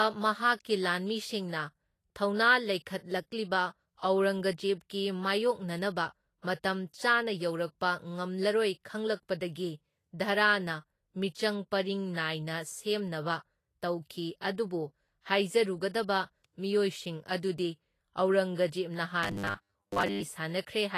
ꯃꯍꯥꯛꯛꯤ ꯂꯥꯟꯃꯤꯁꯤꯡꯅ ꯊꯧꯅꯥ ꯂꯩꯈꯠꯂꯛꯂꯤꯕ ꯑꯧꯔꯪꯒꯖꯦꯕꯀꯤ ꯃꯥꯏꯌꯣꯛꯅꯅꯕ ꯃꯇꯝ ꯆꯥꯅ ꯌꯧꯔꯛꯄ ꯉꯝꯂꯔꯣꯏ ꯈꯪꯂꯛꯄꯗꯒꯤ, ꯗꯥꯔꯥꯅ ꯃꯤꯆꯪꯄꯔꯤꯡ ꯅꯥꯏꯅ ꯁꯦꯝꯅꯕ ꯇꯧꯈꯤ ꯑꯗꯨꯕꯨ ꯍꯥꯏꯖꯔꯨꯒꯗꯕ ꯃꯤꯑꯣꯏꯁꯤꯡ ꯑꯗꯨꯗꯤ ꯑꯧꯔꯪꯒꯖꯦꯕꯅ ꯍꯥꯟꯅ ꯋꯥꯔꯤ ꯁꯅꯥꯈ꯭ꯔꯦ